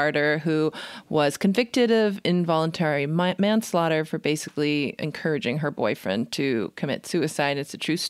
Carter, who was convicted of involuntary ma- manslaughter for basically encouraging her boyfriend to commit suicide. It's a true